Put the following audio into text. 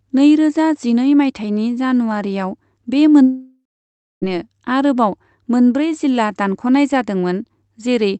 नैरोजा जिनै मायथाइनि जानुवारिआव बे आरोबाव मोनब्रै जिल्ला दानख'नाय जादोंमोन जेरै